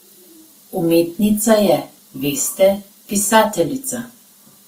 Umetnica je, veste, pisateljica.